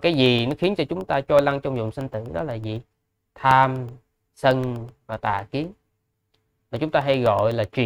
cái gì nó khiến cho chúng ta trôi lăn trong vòng sinh tử đó là gì tham sân và tà kiến mà chúng ta hay gọi là truyền